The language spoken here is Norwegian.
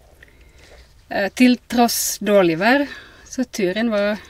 Til tross dårlig vær, så turen var